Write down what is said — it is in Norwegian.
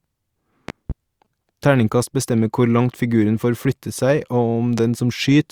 Terningkast bestemmer kor langt figuren får flytta seg og om den som skyt,